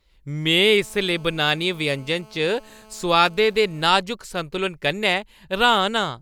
में इस लेबनानी व्यंजन च सोआदें दे नाज़ुक संतुलन कन्नै र्‌हान आं।